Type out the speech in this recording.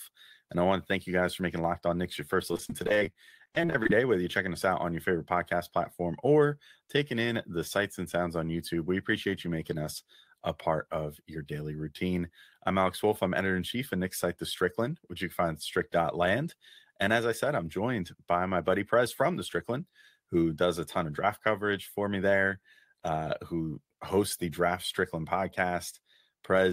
And I want to thank you guys for making Locked On Knicks your first listen today and every day, whether you're checking us out on your favorite podcast platform or taking in the sights and sounds on YouTube. We appreciate you making us a part of your daily routine. I'm Alex Wolf. I'm editor in chief of Knicks site, The Strickland, which you can find at strick.land. And as I said, I'm joined by my buddy Prez from the Strickland, who does a ton of draft coverage for me there, uh, who hosts the Draft Strickland podcast. Prez